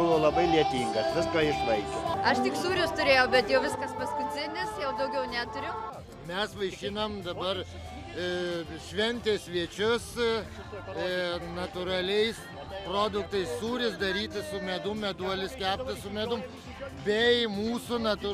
buvo labai lietingas, visko išlaikė. Aš tik sūrius turėjau, bet jau viskas paskutinis, jau daugiau neturiu. Mes vaišinam dabar e, šventės svečius e, e, natūraliais produktais sūris daryti su medum, meduolis kepti su medum, bei mūsų